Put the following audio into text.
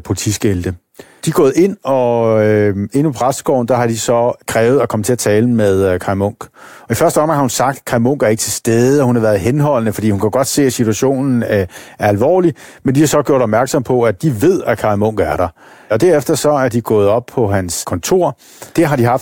politiskilte. De er gået ind, og øh, inde på præstegården, der har de så krævet at komme til at tale med øh, Kai Munk. Og i første omgang har hun sagt, at Kai Munk er ikke til stede, og hun har været henholdende, fordi hun kan godt se, at situationen øh, er alvorlig. Men de har så gjort opmærksom på, at de ved, at Kai Munk er der. Og derefter så er de gået op på hans kontor. Der har de haft